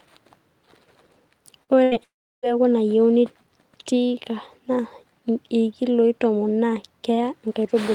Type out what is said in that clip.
ore emebeku nayieuni te ika naa ilkiloi tomon naa keya nkaitubulu